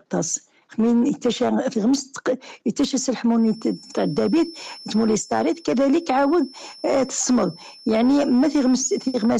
الطاس من يتشا في غمس يتشا سلحموني تاع الدابيت تمولي ستاريت كذلك عاود آه، تصمد يعني ما في غمس في